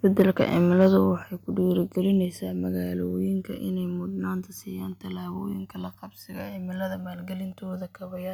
Isbeddelka cimiladu waxay ku dhiirigelinaysaa magaalooyinka inay mudnaanta siiyaan tallaabooyinka la qabsiga cimilada maalgelintooda kaabayaasha.